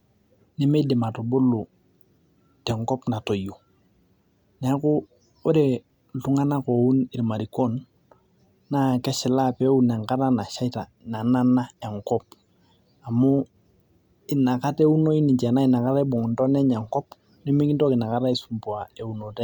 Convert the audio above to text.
nemeidim atubulu tenkop natoyio neeku ore iltung'anak oun irmarikon naa keshilaa peun enkata nashaita nanana enkop amu inakata eunoi ninche naa inakata ibung intona enye enkop nemikintoki inakata aisumbua eunoto